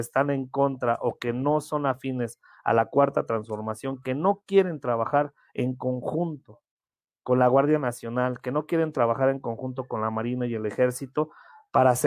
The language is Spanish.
están en contra o que no son afines a la cuarta transformación, que no quieren trabajar en conjunto con la Guardia Nacional, que no quieren trabajar en conjunto con la Marina y el Ejército para hacer